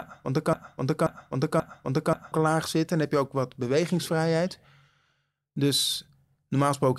Ja. elke laag zitten. En heb je ook wat bewegingsvrijheid. Dus normaal gesproken